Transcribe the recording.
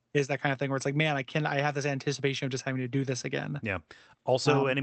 Is that kind of thing where it's like, man, I can I have this anticipation of just having to do this again. Yeah. Also, um,